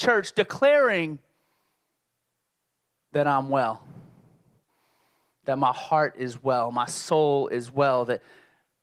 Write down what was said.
church declaring that I'm well, that my heart is well, my soul is well, that